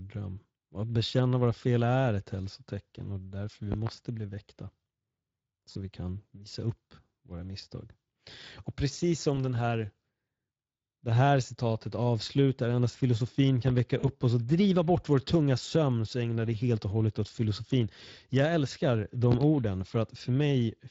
dröm. Och att bekänna våra fel är ett hälsotecken och det är därför vi måste bli väckta. Så vi kan visa upp våra misstag. Och precis som den här det här citatet avslutar, endast filosofin kan väcka upp oss och driva bort vår tunga sömn så ägnar det helt och hållet åt filosofin. Jag älskar de orden för att för mig,